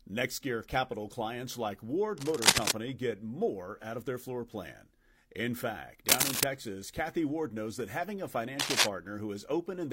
NextGear Capital clients like Ward Motor Company get more out of their floor plan. In fact, down in Texas, Kathy Ward knows that having a financial partner who is open and